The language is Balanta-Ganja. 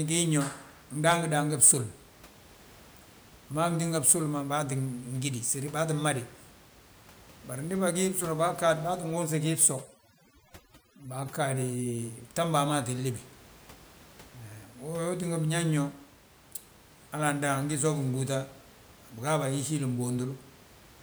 giin yo, ndaangi daange bsul, bmaa tínga bsulu ma baa ttin gídi setadir, baa tti mmadi. Bari ndi bagí bsul baa ttin ŋuunŧi gii bso, baa ggaadi, btam baa maa tti libi. He wee tínga biñaŋn yo, hala andaŋ agi soog mbúuta bigaa baa hihiili mbutulu,